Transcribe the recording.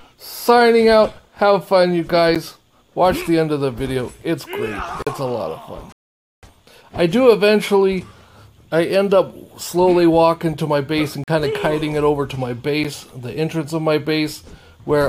signing out. Have fun, you guys. Watch the end of the video. It's great. It's a lot of fun. I do eventually, I end up slowly walking to my base and kind of kiting it over to my base, the entrance of my base, where